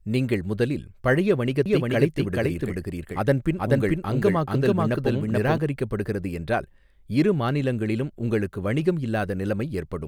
நீங்கள் முதலில் பழைய வணிகத்தைக் களைத்துவிடுகிறீர்கள், அதன்பின் உங்கள் அங்கமாக்குதல் விண்ணப்பமும் நிராகரிக்கப்படுகிறது என்றால், இரு மாநிலங்களிலும் உங்களுக்கு வணிகம் இல்லாத நிலைமை ஏற்படும்.